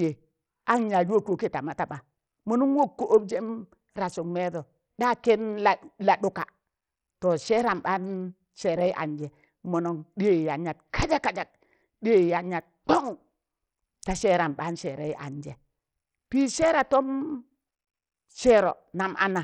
an yaz wọk wokẹ tamatama mọnọn wọkkọ ọbzẹm rasuk meedo, ɗa ken da ɗuka to sẹẹran ɓaan sẹẹrẹị anzẹ mọnọn ɗịyẹn yaan yat kazak kazak, ɗịyẹn yaan yat kọn, ta sẹẹram ɓaan sẹẹrẹị anzẹ, pịịs sẹẹrọ tọm sẹẹrọ nam ana